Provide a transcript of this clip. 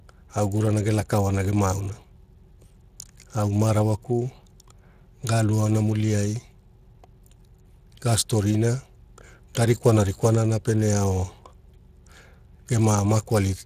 a ugurana gelaka oana ge mauna au ma arawaku ga aluaona muliai ga storina ga rikwana rikwanana pene ao gema makoali